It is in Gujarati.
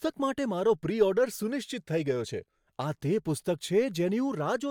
પુસ્તક માટે મારો પ્રી ઓર્ડર સુનિશ્ચિત થઈ ગયો છે. આ તે પુસ્તક છે જેની હું રાહ